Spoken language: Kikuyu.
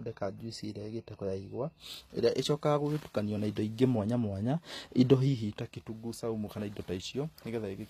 njuici ĩria ĩgĩtagwo ya ĩgwa ĩria ĩcokaga gũgĩtukanio na ĩndo ĩngĩ mwanya mwanya, ĩndo hihi ta kitunguu saumu kana ĩndo ta icio, nĩgetha